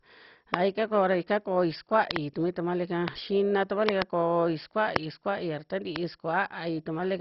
A ika ko ra ika koi skua'i tu mi tómale ka xi na tómalo koii skua'i skua'i ra ta nti skua i tómale